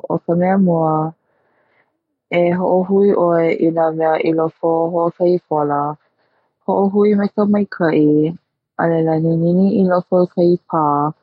o ka mea mua e ho'ohui 'oe i na mea i loko ho'okahi pola ho'ohui maika'i a laila ninini i loko kahi pa